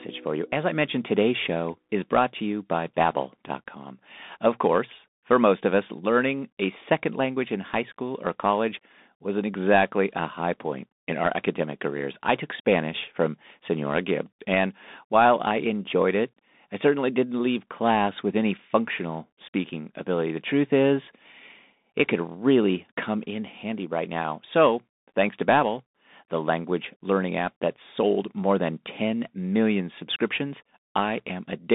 message for you. As I mentioned, today's show is brought to you by Babbel.com. Of course, for most of us, learning a second language in high school or college wasn't exactly a high point in our academic careers. I took Spanish from Senora Gibb, and while I enjoyed it, I certainly didn't leave class with any functional speaking ability. The truth is, it could really come in handy right now. So, thanks to Babbel, the language learning app that's sold more than 10 million subscriptions. I am addicted